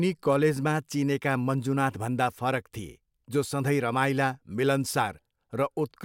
उनी कलेजमा चिनेका मञ्जुनाथभन्दा फरक थिए, जो सधैँ रमाइला, मिलनसार र